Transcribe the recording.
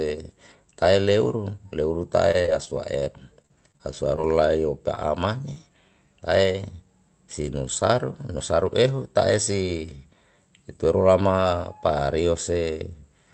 se kae leuru leuru tae aswa e aswa eru lae yopa ama ae sinu saru nusaru ehu tae si iteru rama pa rio se